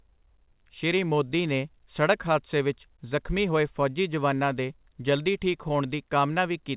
ਸ਼੍ਰੀ ਮੋਦੀ ਨੇ ਸੜਕ ਹਾਦਸੇ ਵਿੱਚ ਜ਼ਖ਼ਮੀ ਹੋਏ ਫ਼ੌਜੀ ਜਵਾਨਾਂ ਦੇ ਜਲਦੀ ਠੀਕ ਹੋਣ ਦੀ ਕਾਮਨਾ ਵੀ